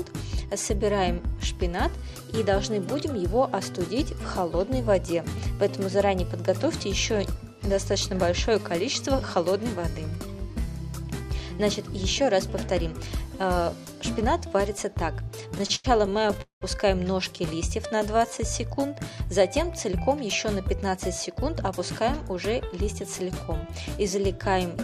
собираем шпинат и должны будем его остудить в холодной воде. Поэтому заранее подготовьте еще достаточно большое количество холодной воды. Значит, еще раз повторим. Э, шпинат варится так. Сначала мы опускаем ножки листьев на 20 секунд, затем целиком еще на 15 секунд опускаем уже листья целиком. Извлекаем